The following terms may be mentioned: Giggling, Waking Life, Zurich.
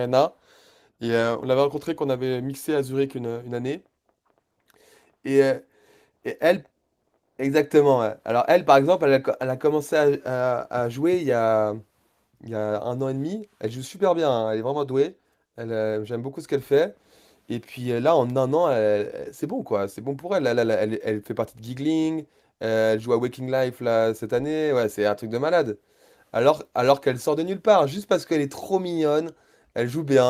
Serena. Et euh, on l'avait rencontrée qu'on avait mixé à Zurich une une année. Et euh, et elle, exactement. ouais. Alors elle, par exemple, elle a, co- elle a commencé à, à- à jouer il y a, il y a un an et demi. Elle joue super bien, hein, elle est vraiment douée. Elle, euh, j'aime beaucoup ce qu'elle fait. Et puis euh, là, en un an, elle- elle- c'est bon quoi. C'est bon pour elle. Elle, elle- elle- elle fait partie de Giggling. euh, elle joue à Waking Life là, cette année. Ouais, c'est un truc de malade. Alors, alors qu'elle sort de nulle part, juste parce qu'elle est trop mignonne, elle joue bien.